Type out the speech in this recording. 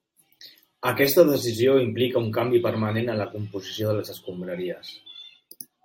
Aquesta decisió implica un canvi permanent en la composició de les escombraries.